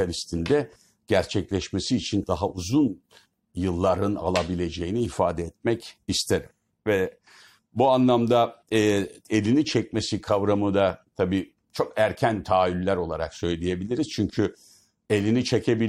kapitalistin de gerçekleşmesi için daha uzun yılların alabileceğini ifade etmek isterim. Ve bu anlamda e, elini çekmesi kavramı da tabii çok erken tahayyüller olarak söyleyebiliriz. Çünkü elini çekebilmesi